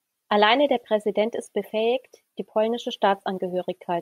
Alleine der Präsident ist befähigt, die polnische Staatsangehörigkeit